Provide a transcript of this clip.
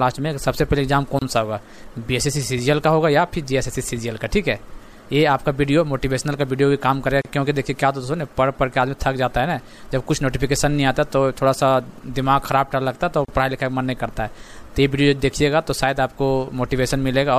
last में सबसे पहले एग्जाम कौन सा होगा बी एस का होगा या फिर जे एस का ठीक है ये आपका वीडियो मोटिवेशनल का वीडियो भी काम करेगा क्योंकि देखिए क्या दोस्तों ने पढ़ पढ़ के आदमी थक जाता है ना जब कुछ नोटिफिकेशन नहीं आता तो थोड़ा सा दिमाग ख़राब डर लगता है तो पढ़ाई लिखाई मन नहीं करता है तो ये वीडियो देखिएगा तो शायद आपको मोटिवेशन मिलेगा